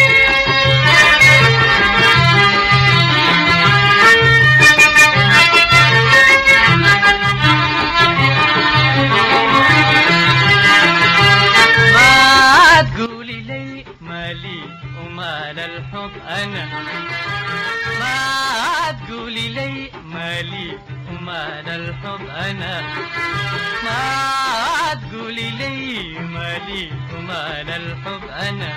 وما للحب أنا ما تقولي لي مالي ومال الحب أنا ما تقولي لي مالي ومال الحب أنا